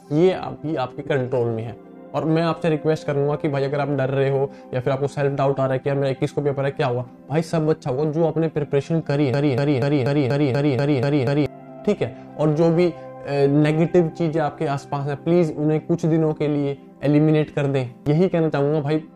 ये अभी आपके कंट्रोल में है और मैं आपसे रिक्वेस्ट करूंगा कि भाई अगर आप डर रहे हो या फिर आपको सेल्फ डाउट आ रहा है कि यार मेरा इक्कीस को पेपर है क्या हुआ भाई सब अच्छा हुआ जो आपने प्रिपरेशन करी है ठीक है और जो भी नेगेटिव चीज़ें आपके आसपास हैं प्लीज़ उन्हें कुछ दिनों के लिए एलिमिनेट कर दें यही कहना चाहूँगा भाई